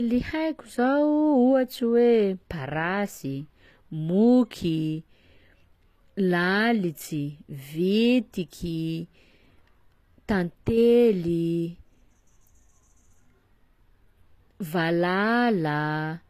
haiko zao: ohatsy hoe parasy, moky, lalitsy, vitiky, tantely, valala.